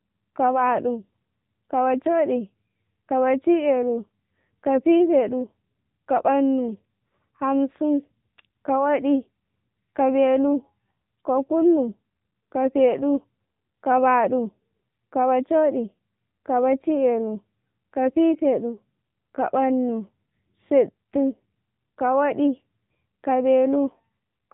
ka baɗu, ka bacho'i, ka baci belu, ka fifedu ka bannu, Hamsin, ka waɗi, ka belu, ka kunnu, ka feɗu, ka baɗu ka bachodi, ka bachi belu, kafifedu, ka bannu, sittin, ka wadi ka belu